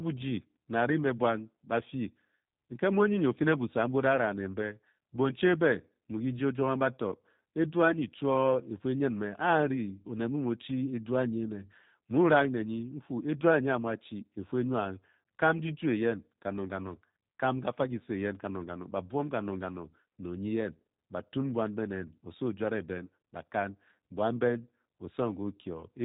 na re mbe buan ba fe nkele nmu onye ofe le busa mbu ora ta le mbe boudu be mule gaje ojabong bator adu anye choir efe yen ne anhea onel ino nuo chi lezong adu aiye mmo rang le ye imru e do efa whart adu anye